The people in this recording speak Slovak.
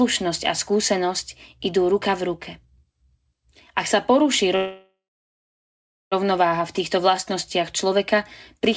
poslušnosť a skúsenosť idú ruka v ruke. Ak sa poruší rovnováha v týchto vlastnostiach človeka,